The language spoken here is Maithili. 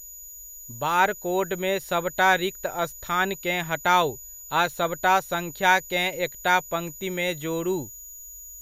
बारकोडमे सबटा रिक्त स्थानकेँ हटाउ आ सभटा सङ्ख्याकेँ एकटा पङ्क्तिमे जोड़ू।